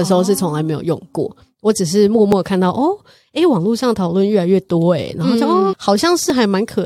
时候是从来没有用过，我只是默默看到哦，哎，网络上讨论越来越多，哎，然后就哦，好像是还蛮可